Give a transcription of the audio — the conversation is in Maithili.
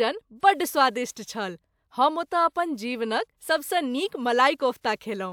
बड्ड स्वादिष्ट छल। हम ओतय अपन जीवनक सबसँ नीक मलाई कोफ्ता खयलहुँ।